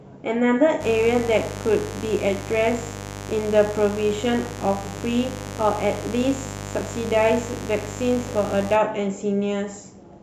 another area that could be addressed is the provision of free or at least subsidised vaccines for adults and seniors